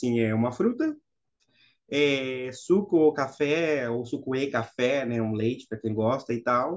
assim, é uma fruta, é suco ou café, ou suco e café, né? Um leite para quem gosta e tal,